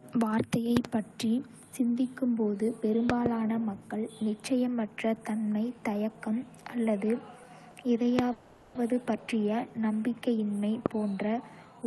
வார்த்தையைப் பற்றி சிந்திக்கும்போது, ​​​​பெரும்பாலான மக்கள் நிச்சயமற்ற தன்மை, தயக்கம் அல்லது எதையாவது பற்றிய நம்பிக்கையின்மை போன்ற